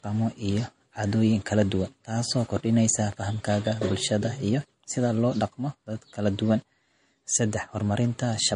iyo dood-wadaag, taas oo kor u qaaday kartidayda hoggaamineed iyo awoodda aan ku xallin karo dhibaatooyinka. Waxaa